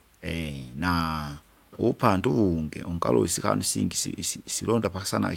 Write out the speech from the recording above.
naa- uvupande uvungi, ungalusika nusingi isi- isi- isi- isilonda pakisana naiki